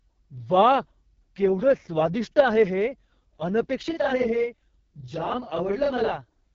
व्वा! केवढं स्वादिष्ट आहे हे, अनपेक्षित आहे हे. जाम आवडलं मला.